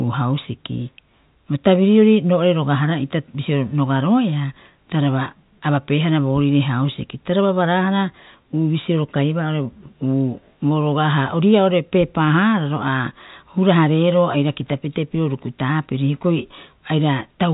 hausiki. Bo tabirirori roo'ore roga- hara'ita bisio rogaroeea taraba abapeehara boorire hausiki, taraba abaraahara bisio ro kaiebaa oo'ore uu bo roga haa ori'ii'aa oo'ore peepaa- haararo a hurahareero aira kitapitee pirio rukutaapiri. Hioko'i aira